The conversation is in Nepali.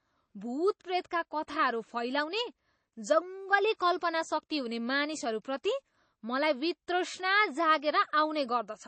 भुत प्रेतका कथाहरू फैलाउने जङ्गली कल्पनाशक्ति हुने मानिसहरूप्रति मलाई वितृष्णा जागेर आउने गर्दछ।